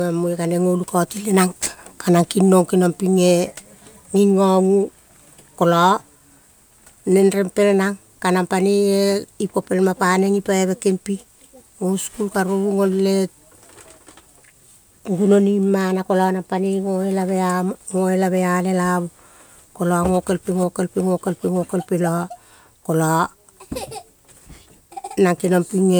moi ka neng go lukauting lenang. Ka nang king nong geniong ping eh ging goguong, kolo neng rempel nang, ka nang panoi eh ipo pel ma paneng gipaive kempi go skul karovu gol eh gunoni ing mana, ka nang panoi go elave a lelavu, kolo gokel pe, gokel pe, gokel pe lo kolo nang keniong ping